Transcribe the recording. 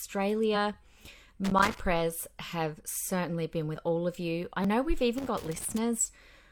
Australia, my prayers have certainly been with all of you. I know we've even got listeners